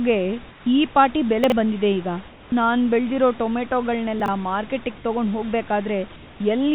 ಈ ಪಾಟಿ ಬೆಲೆ ಬಂದಿದೆ ಈಗ, ನಾನ್‌ ಬೆಳ್ದಿರೋ ಟೊಮೆಟೋಗಳ್ನೆಲ್ಲ ಮಾರ್ಕೆಟ್ಟಿಗ್‌ ತಗೊಂಡ್‌ ಹೋಗ್ಬೇಕಾದ್ರೆ ಎಲ್ಲ್